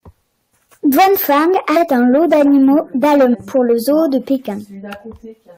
Duanfang achète un lot d'animaux d'Allemagne pour le zoo de Pékin.